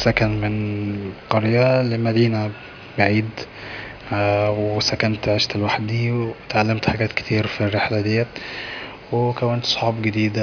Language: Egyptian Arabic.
السكن من قرية لمدينه بعيد وسكنت عيشت لوحدي واتعلمت حجات كتير في الرحلة ديت وكونت صحاب جديدة